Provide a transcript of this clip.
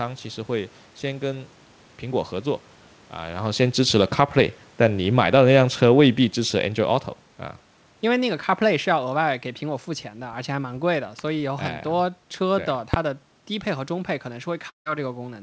商其实会先跟苹果合作。啊，然后先支持了 CarPlay，但你买到的那辆车未必支持 Android Auto 啊。因为那个 CarPlay 是要额外给苹果付钱的，而且还蛮贵的，所以有很多车的它的低配和中配可能是会砍掉这个功能